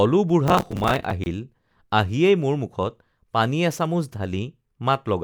বলো বুঢ়া সুমাই আহিল আহিয়েই মোৰ মুখত পানী এচামুচ ঢালি মাত